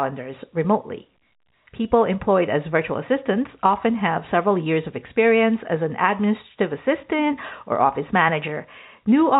calendars remotely. People employed as virtual assistants often have several years of experience as an administrative assistant or office manager. New